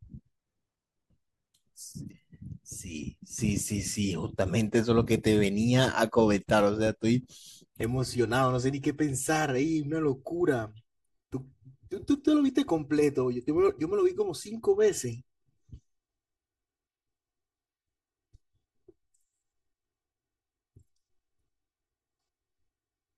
sí, sí, sí, sí, justamente eso es lo que te venía a comentar. O sea, estoy emocionado, no sé ni qué pensar, ahí, una locura. Tú, tú, tú- tú lo viste completo, yo, yo me, lo yo me lo vi como cinco veces.